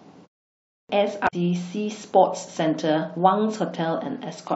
S C Sea Sports Centre Wangz Hotel and Ascot